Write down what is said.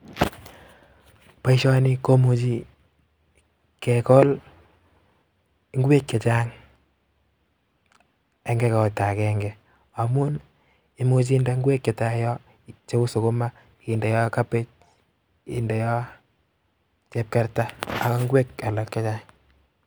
Poshani. kemuchi kekol ngweek chechang Eng kimasta agenge ago ngwek chepo kamanut kot missing